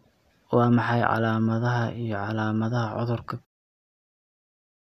Waa maxay calaamadaha iyo calaamadaha cudurka Kienbock?